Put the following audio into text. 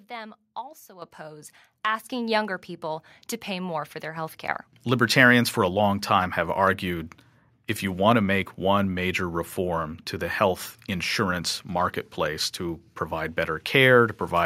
of them also oppose asking younger people to pay more for their healthcare. Libertarians for a long time have argued if you want to make one major reform to the health insurance marketplace to provide better care, to provide